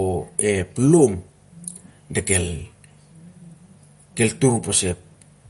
ep lom dekel tur pas ep